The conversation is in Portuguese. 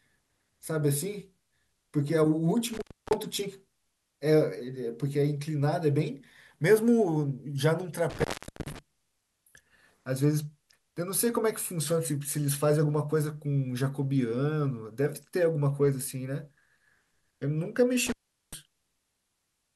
sabe assim? Porque é o último ponto tinha que, é, é- é- porque é inclinado, é bem, mesmo já num trapézio, às vezes eu não sei como é que funciona, se, se eles fazem alguma coisa com um jacobiano, deve ter alguma coisa assim, né? Eu nunca mexi isso.